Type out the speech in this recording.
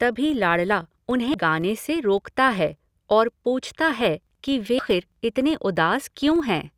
तभी लाड़ला उन्हें गाने से रोकता है और पूछता है कि वे आख़िर इतने उदास क्यों हैं।